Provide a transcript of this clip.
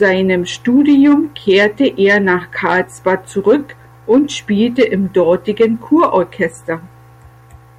seinem Studium kehrte er nach Karlsbad zurück und spielte im dortigen Kurorchester.